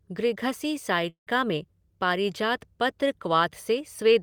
गृघसी sciatica में पारिजात पत्र क्वाथ से स्वेदन।